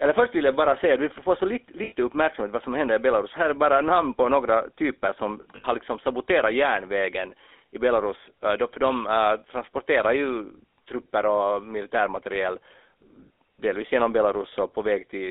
eller först vill jag bara säga, vi får så lite, lite uppmärksamhet vad som händer i Belarus. Här är bara namn på några typer som har liksom saboterat järnvägen i Belarus. Eh, för de eh, transporterar ju trupper och militärmateriel delvis genom Belarus och på väg till